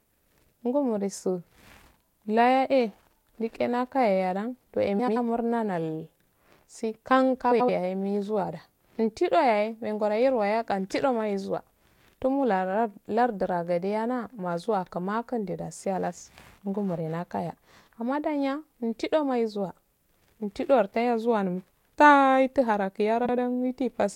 doh eh mi haun murna nol nste hkka weyaye mizuwandan ttilo yayeh mengar yerwa antimo na ezzzuwa tumula lardu lardu ya gadiya na mazuwa gu maku dasi hallasu ngumuri nakayahhamma dayya ntidom izuwa inter do ye zuwa lum ttah yaturharakan yaradan mitiyahatsisi